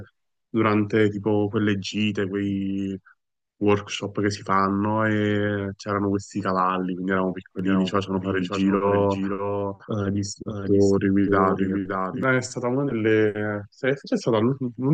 durante tipo quelle gite, quei workshop che si fanno e c'erano questi cavalli, quindi eravamo piccolini, ci facevano fare il giro eh, gli istruttori guidati. Eh, È stata una delle... se- forse è stata l'un- l'unica